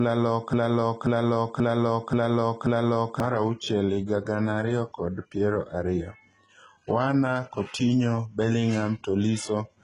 mar auchiel higa gana ariyo kod piero ariyo:Werner, Coutinho, Bellingham, Tolisso,